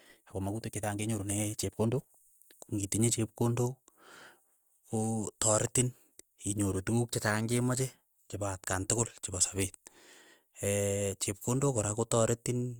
ako makutik che chang kenyorunee chepkondok, ko ng'tinye chepkondok ko taretin inyoru tukuk che chang che mache chepa atkan tukul chepa sapet, chepkondok kora kotaretin